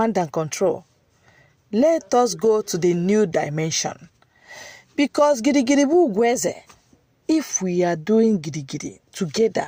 and control. Let us go to the new dimension. Because Girigiribu Gweze if we are doing giddy giddy together,